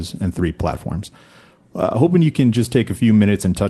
and three, platforms. Uh, hoping you can just take a few minutes and touch